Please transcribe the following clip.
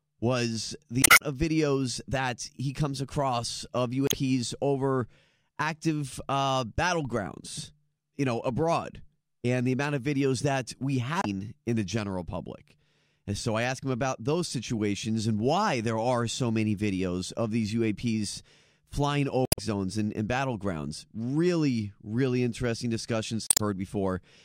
was the of videos that he comes across of UAPs over active uh, battlegrounds, you know, abroad, and the amount of videos that we haven't seen in the general public. And so I asked him about those situations and why there are so many videos of these UAPs flying over, zones and, and battlegrounds. Really, really interesting discussion, some heard before.